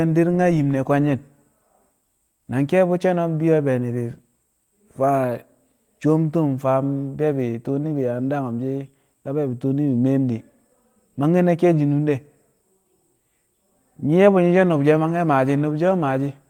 diring a yim ne̱ kwe̱ngshi̱n na ke̱e̱bi̱ she̱no̱ bi̱yo̱ be̱ ni̱bi̱ faa faa coo tu̱m faam be̱ẹbi̱ tu̱m ni̱bi̱ yang daku̱mshi̱n ka be̱e̱bɪ tu̱u̱ ni̱bi̱ miye di̱ mangke̱ na ke̱e̱shi̱ nunde nyi̱ ye̱ bu̱ nyi̱ so̱ nu̱bu̱ she̱ mangke̱ maasẖi̱ nu̱bu̱ she̱ we̱ maashi̱